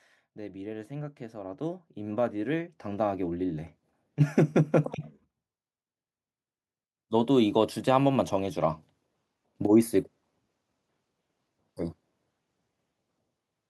내 미래를 생각해서라도 인바디를 당당하게 올릴래. 너도 이거 주제 한 번만 정해주라. 뭐 있을 것 같아?